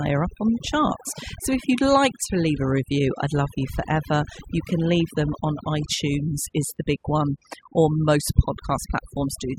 higher up on the charts. So if you'd like to leave a review, I'd love you forever. You can leave them on iTunes, is the big one, or most podcast platforms do